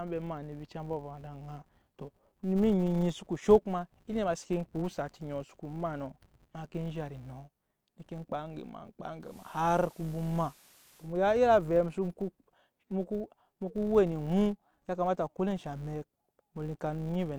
mbe maa ne vica ba eba ma ede aŋa tɔ onum onyi nyi saka sho kuma yanda ma seke kpa osati ogɔ no ko maa nɔ ma ke zhat enɔ ma ke kpa ge ma kpa ge ma har bo maa mu ya iri avɛɛ mu soko we ne eŋu yakamata ko enshɛ amek mu li ka nyi vɛɛ